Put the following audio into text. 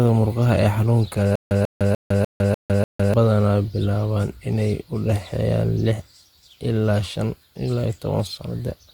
murqaha ee xanuunka leh badanaa bilaabaan inta u dhaxaysa lix ilaa shaan iyo tobnaad da'da.